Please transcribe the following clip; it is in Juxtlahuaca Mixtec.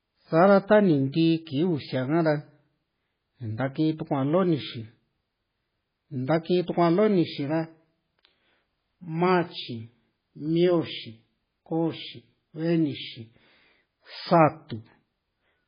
sa´ra ta ni ntii kii usia ha´ra ni natakitua lonixi ni ntakitua lonixi raa matyi mioxi koxi venixi satu